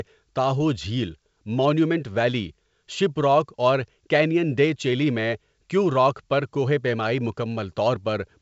تاہو جھیل، Monument Valley, Shiprock اور Canyon de Chelly میں کیو راک پر کوہ پیمائی مکمل طور پر